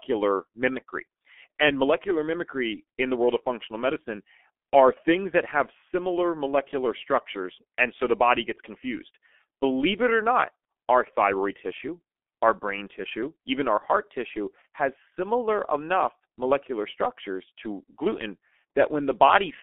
molecular mimicry. And molecular mimicry in the world of functional medicine are things that have similar molecular structures. And so the body gets confused. Believe it or not, our thyroid tissue, our brain tissue, even our heart tissue has similar enough molecular structures to gluten that when the body